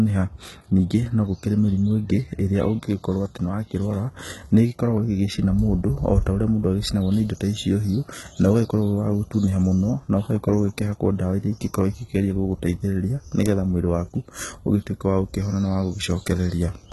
Ningĩ no gũkĩrĩ mĩrimũ ĩngĩ ĩrĩa ũngĩgĩkorwo atĩ nĩ wakĩrwara, nĩ ĩgĩkoragwo ĩgĩcina mũndũ o ta ũrĩa mũndũ agĩcinagwo nĩ indo icio hiũ, na ũgagĩkorwo wĩ wa gũtunĩha mũno, na ũgagĩkorwo ũgĩkĩhakwo ndawa iria ingĩkoragwo ikĩgeria gũgũteithĩrĩria, nĩgetha mwĩrĩ waku ũgĩtuĩke wa gũkĩhona na wa gũgĩcokereria.